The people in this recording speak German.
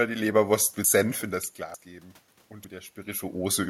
die Leberwurst mit Senf in das Glas geben und mit der Spirituose